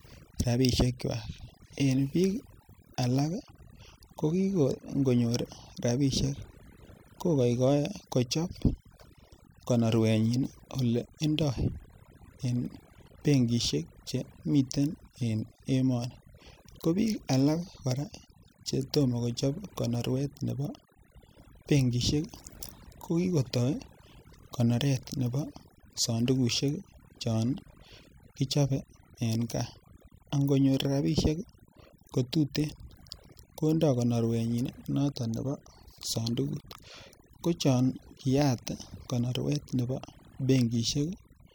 rabishekwach eng' biik alak ko king'onyor rabishek kokoikoei kochop konorwenyin ole ndoi en benkishek chemiten en emoni ko biik alak kora chetomo kochop konorwet nebo benkishek ko kikotoi konoret nebo sandukushek chon kichopei en kaa angonyor rabishek kotutin kondoi konorwenyin noto nebo sandukut ko chon kiyaat konorwet nebo benkishek